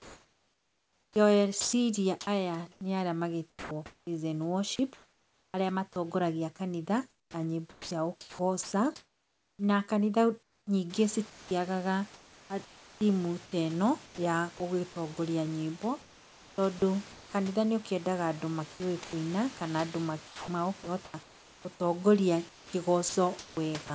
Ngegĩciria aya nĩ arĩa magĩtagwo praise and worship, arĩa matongoragia kanitha na nyĩmbo cia gũkĩgoca, na kanitha nyingĩ citikĩagaga timu ta ĩno ya gũgĩtongoria nyĩmbo tondũ kanitha nĩũkĩendaga andũ makĩũĩ kũina kana andũ magũkĩhota gũtongoria kĩgoco wega.